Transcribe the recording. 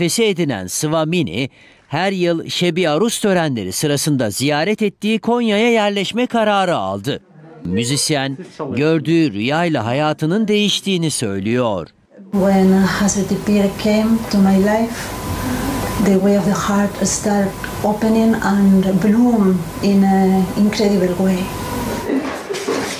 edinen Swamini her yıl Şebi Arus törenleri sırasında ziyaret ettiği Konya'ya yerleşme kararı aldı. Müzisyen gördüğü rüyayla hayatının değiştiğini söylüyor. When Hazreti Pir came to my life, the way of the heart start opening and bloom in an incredible way.